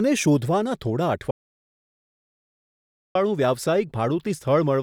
મને શોધવાના થોડા વાળું વ્યવસાયિક ભાડુતી સ્થળ